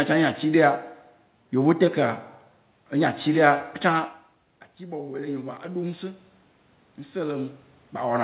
tsã nyi atsi ɖea, yovo tɛka, enyi atsi ɖea, atsi bɔbɔe ɖe enyi vɔa, eɖo nusẽ. Nusẽ le eŋu, egba wɔna